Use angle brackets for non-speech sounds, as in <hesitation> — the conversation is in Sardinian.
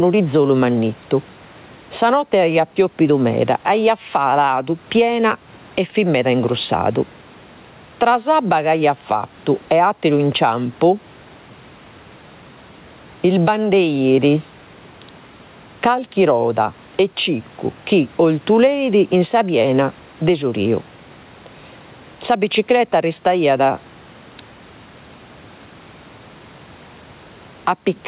rizolu mannittu. Su notte aiat pioppidu meda e aiat <hesitation> ladu piena e fit meda ingrussadu. Tra s'abba chi aiat fattu e atteru inciampu ilbandeit carchi roda e Cicu chi 'oltuleit in sa piena de su riu. Sa bicicletta restaiat <hesitation> appiccada